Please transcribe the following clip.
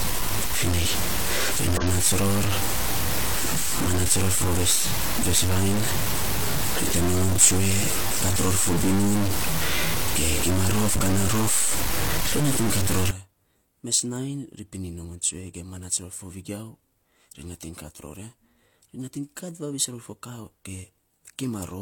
finei ri manaats ror, manaats ror fo ves vainy. Ri te nongon tsue, kat ror fo binun gge gima rof, kaa na rod, ri nating kat ror ya, mes nainy ri pinin nongon tsue ge manaats ro fo vegiau ri nating kat ror ya ri nating kat vavis fo ka oke kima